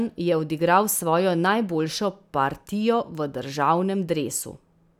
je odigral svojo najboljšo partijo v državnem dresu.